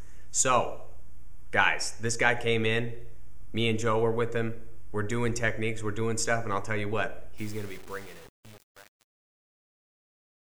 So, guys, this guy came in. Me and Joe were with him we're doing techniques, we're doing stuff, and I'll tell you what, he's going to be bringing it. He is ready and he is on, and it's going